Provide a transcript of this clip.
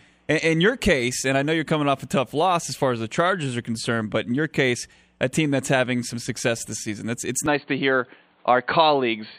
In your case, and I know you're coming off a tough loss as far as the Chargers are concerned, but in your case, a team that's having some success this season. It's it's nice to hear our colleagues